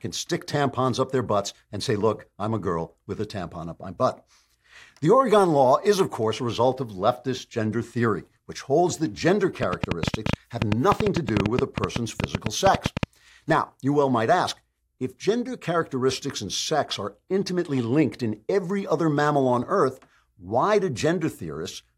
can stick tampons up their butts and say, Look, I'm a girl with a tampon up my butt. The Oregon law is, of course, a result of leftist gender theory, which holds that gender characteristics have nothing to do with a person's physical sex. Now, you well might ask if gender characteristics and sex are intimately linked in every other mammal on Earth, why do gender theorists